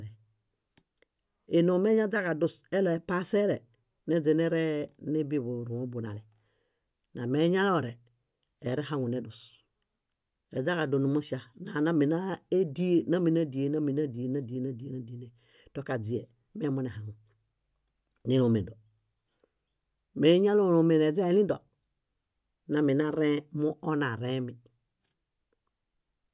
Énoo meñaźaġadus eɭoepaseele neźaneree nibuḃuruõ bunale. Nameñalore, erehaŋunedus, eźaġadunumuŝa. Nánambenadiee, námbenadiee, námbenadiee, nádiel, nádiel, nádiel tokadie, memunehaŋu, nélomendo. Méñalolomen eźaelindo, nambenarẽhe moonarẽhemi.